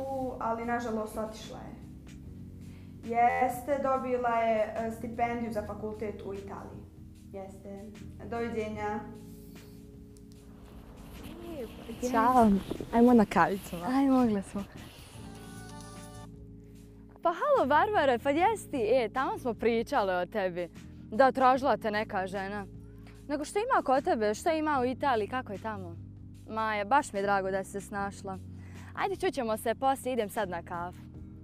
tu, ali nažalost otišla je. Jeste, dobila je e, stipendiju za fakultet u Italiji. Jeste. Doviđenja. Ćao. Ajmo na kavicu. Aj, smo. Pa halo Barbara, pa jesi E, tamo smo pričale o tebi. Da, tražila te neka žena. Nego što ima kod tebe, što ima u Italiji, kako je tamo? Maja, baš mi je drago da si se snašla. Ajde, čućemo se poslije, idem sad na kafu.